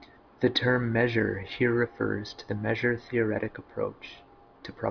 The term "measure" here refers to the measure-theoretic approach to